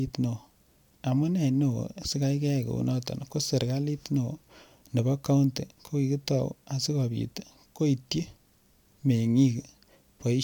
neo amune neo asi keyai kou noton ko serkalit nebo kaunti ko ko tau asikobit koityi mengik